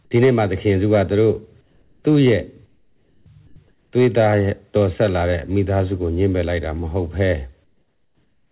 ဒီနေ့မှာသခင်စုကသူတို့သူ့ရဲ့သွေးသားရဲ့တော်ဆက်လာတဲ့မိသားစုကိုညှင်းပယ်လိုက်တာမဟုတ်ဘဲ